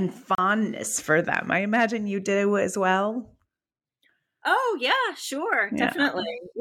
fondness for them. I imagine you do as well. Oh yeah, sure, yeah. definitely,